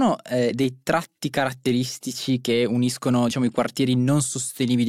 eh, dei tratti caratteristici che uniscono diciamo, i quartieri non sostenibili